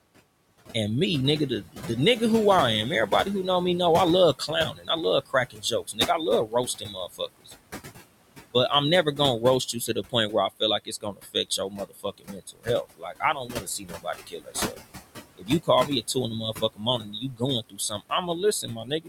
And me, nigga, the, the nigga who I am, everybody who know me know I love clowning. I love cracking jokes. Nigga, I love roasting motherfuckers. But I'm never gonna roast you to the point where I feel like it's gonna affect your motherfucking mental health. Like I don't wanna see nobody kill themselves. If you call me at two in the motherfucking morning and you going through something, I'ma listen, my nigga.